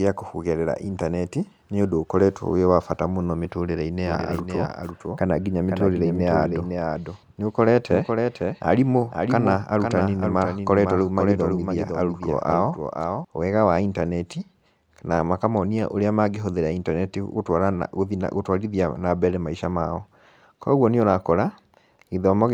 gĩa kũgerera intaneti, nĩũndũ ũkoretwo wĩ wa bata mũno mĩtũrĩre-inĩ ya arutwo kana nginya mĩtũrĩre-inĩ ya andũ. Nĩũkorete, arimũ kana arutani nĩmakoretwo rĩu magĩthomithia arutwo ao wega wa intaneti kana makamonia ũrĩa mangĩhũthĩra intaneti gũtwarana gũtwarithia na mbere maica mao, kuoguo nĩũrakora gĩthomo